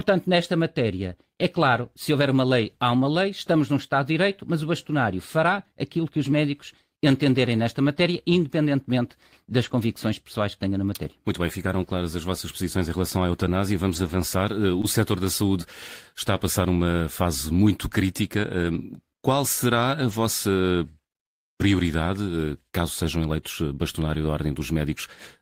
portanto, nesta matéria, é claro, se houver uma lei, há uma lei, estamos num Estado de Direito, mas o bastonário fará aquilo que os médicos entenderem nesta matéria, independentemente das convicções pessoais que tenha na matéria. Muito bem, ficaram claras as vossas posições em relação à eutanásia. Vamos avançar. Eh, o setor da saúde está a passar uma fase muito crítica. Eh, qual será a vossa prioridade, eh, caso sejam eleitos bastonário da Ordem dos Médicos?